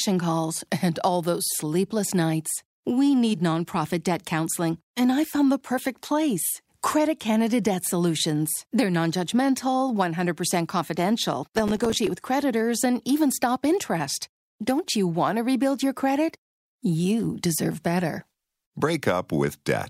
calls, and all those sleepless nights. We need nonprofit debt counseling, and I found the perfect place. Credit Canada Debt Solutions. They're non judgmental, 100% confidential. They'll negotiate with creditors and even stop interest. Don't you want to rebuild your credit? You deserve better. Break up with debt.